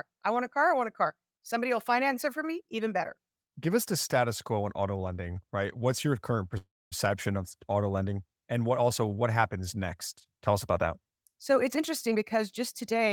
I want a car. I want a car. Somebody will finance it for me, even better. Give us the status quo on auto lending, right? What's your current perception of auto lending and what also what happens next? Tell us about that. So it's interesting because just today